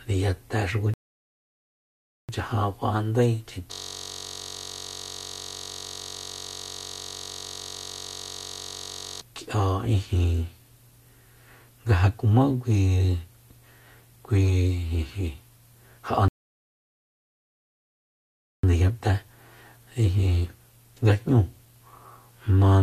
ndiyate xukucha ja'a fa'andae chachan k'ia ijin nga ja kuma kui- kui jinjin ja'a ndiyate ijin nga jñúu maní